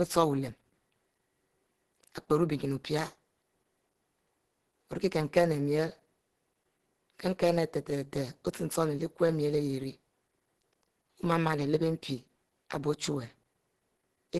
ochro woulem ari iero bie nyin opie ori kie kinn-kinn miel teh-teh ichieb-chieb ilong oma leh mpi abie ochuwue